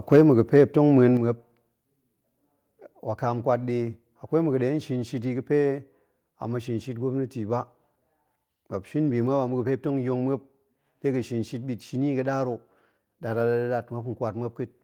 akwai ma̱ ga̱ fe tong ma̱en muop, wakam kwat ɗe, akwai ma̱ ga̱ ɗe shin shit i ga̱ fe a ma̱ shin shit gwapnati ba, muop shin bi muop a de ɗe muop yong muop de ga̱n shin shit ɓit shini, ga̱ɗaar o, muop kwat muop ka̱a̱t.